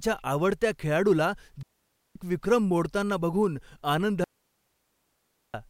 त्याच्या आवडत्या खेळाडूला विक्रम मोडताना बघून आनंदानं